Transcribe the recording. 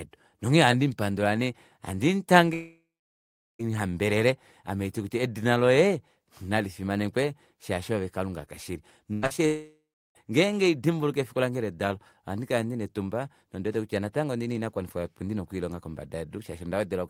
Nonghee ohandi mupandula nee handi mutange muhambelele ame haiti edina loye nalifimanekwe shaashi oove kalunga koshili nohasheeta ngenge haidimbuluka efiku lange ledalo ohandikala ndina etumba nondiwete kutya natango ondina oinakuwanifwa ihapu ndina okwiilonga kombada yedu shaashi onda wedelwako